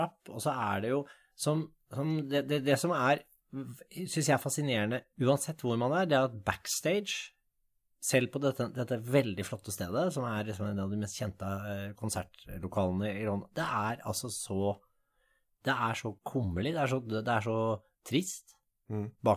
trapp, og så er det jo som, som det, det, det, som er, syns jeg er fascinerende, uansett hvor man er, det er at backstage selv på dette, dette, veldig flotte stedet, som er liksom en av de mest kjente eh, konsertlokalene i London, det er altså så Det er så kummerlig, det det er så trist. Mm. bak